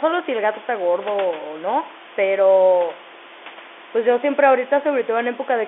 solo si el gato está gordo o no, pero pues yo siempre ahorita, sobre todo en época de